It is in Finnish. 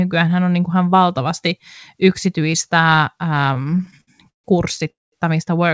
nykyäänhän on niin kuin valtavasti yksityistä ähm, kurssittamista,